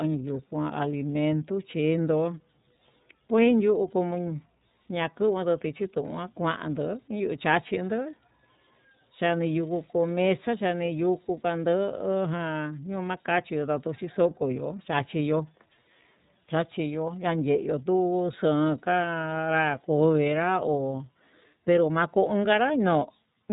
ko'o kuan alimento chí, kendo kuenyu kukumin ñakoyo tichutu kuandu iho chachin ndó chaniyungu komexa chaniyungu kandó, jan ndio makachi kande xhixoto ihó chiyo chachiyo yañii yeyuu tuu xaxonká konguera ho, pero makunkanrá no'o